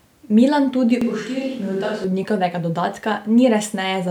Milan tudi v štirih minutah sodnikovega dodatka ni resneje